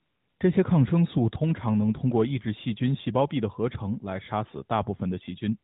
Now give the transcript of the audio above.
这些抗生素通常能通过抑制细菌细胞壁的合成来杀死大部分的细菌。